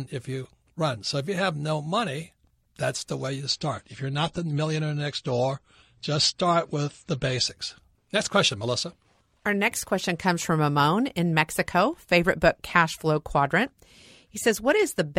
if you run. So if you have no money, that's the way you start. If you're not the millionaire next door, just start with the basics. Next question, Melissa. Our next question comes from Amon in Mexico, favorite book, Cash Flow Quadrant. He says, What is the